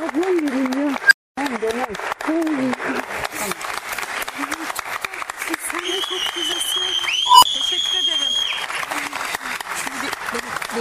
Ablam benim ya. Tamam tamam. Sen de çok güzelsin. Teşekkür ederim. Şimdi benim,